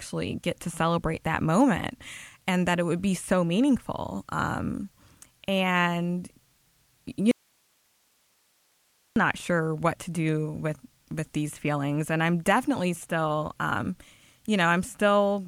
actually get to celebrate that moment, and that it would be so meaningful. Um, and you not sure what to do with with these feelings, and I'm definitely still. Um, you know, I'm still